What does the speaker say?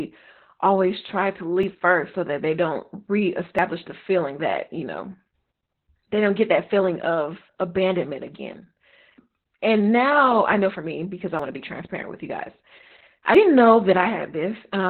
always try to leave first so that they don't reestablish the feeling that, you know, they don't get that feeling of abandonment again. And now I know for me, because I want to be transparent with you guys, I didn't know that I had this,